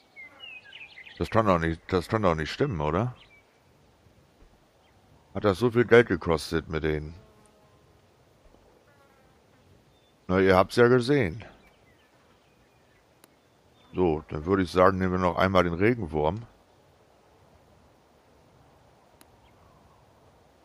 Das kann doch nicht, das kann doch nicht stimmen, oder? Hat das so viel Geld gekostet mit denen? Na, ihr habt's ja gesehen. So, dann würde ich sagen, nehmen wir noch einmal den Regenwurm.